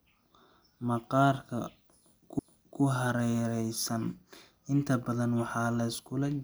maqaarka ku hareeraysan inta badan waxaa la iskula